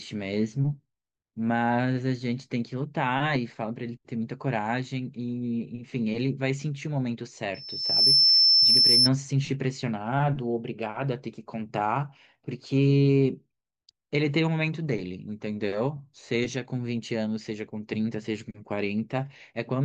mesmo. Mas a gente tem que lutar e fala pra ele ter muita coragem e, enfim, ele vai sentir o momento certo, sabe? Diga pra ele não se sentir pressionado, obrigado a ter que contar, porque Ele tem o momento dele, entendeu? Seja com 20 anos, seja com 30, seja com 40, É quando